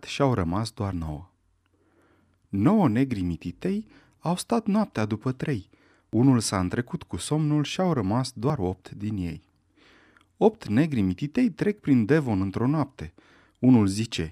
și au rămas doar nouă. Nouă negri mititei au stat noaptea după trei – unul s-a întrecut cu somnul și au rămas doar opt din ei. Opt negri mititei trec prin Devon într-o noapte. Unul zice,